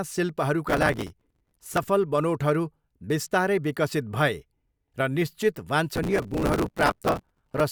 शिल्पहरूका लागि सफल बनोटहरू बिस्तारै विकसित भए र निश्चित वाञ्छनीय गुणहरू प्राप्त र